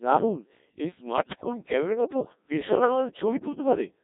দারুণ! এই স্মার্টফোন ক্যামেরাটা তো পেশাদার মানের ছবি তুলতে পারে।